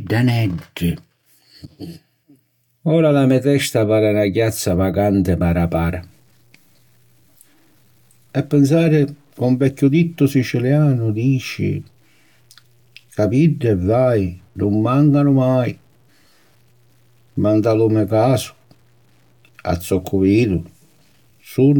aneddi. Ora la me testa pari na chiazza vacanti para, para. E pinsari ca un vecchiu dittu sicilianu dici "capiddi e guai nun màncanu mai"; ma nta lu me casu, a zoccu vidu, sunnu